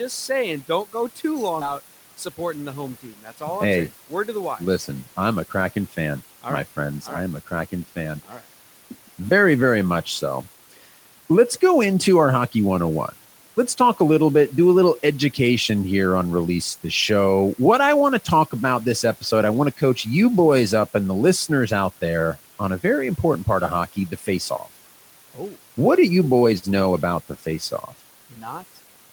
just saying, don't go too long without supporting the home team. That's all I'm hey, saying. Word to the wise. Listen, I'm a Kraken fan, my friends. Right. I am a Kraken fan. All right. Very, very much so. Let's go into our Hockey 101. Let's talk a little bit, do a little education here on Release the Show. What I want to talk about this episode, I want to coach you boys up and the listeners out there on a very important part of hockey, the face off. Oh, what do you boys know about the Face Off? Not